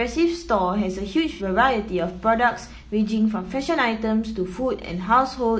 impressive store has a huge variety of products ranging from fashion items to food and household